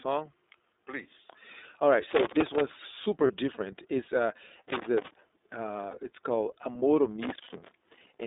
song please. All right, so this one's super different. It's uh, is a uh, it's called Amor Miso, and